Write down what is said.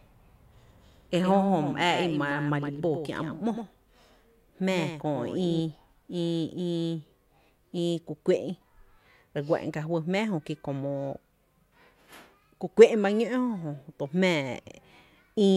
e jö jö my ää í’ e mali bó kiä’ mú ‘mo jmⱥⱥ my ïï, ïï, ku kué’n re guá’n ka juy jmⱥⱥ jö kí ku kué’n ba ñó’ ejö jö jmⱥⱥ ïï